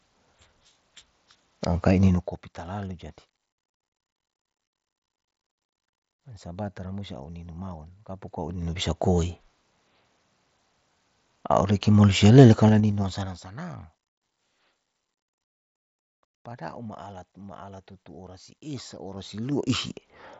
makali ininu kopi talalu jadi sabatar a'u musi a'u ninu maun, kapo'ko a'u ninu bisa koa a'u reki malusia lela kala ninu isana sanang padaha umalat ma'ala tutu orasi esa, orasi lua, ih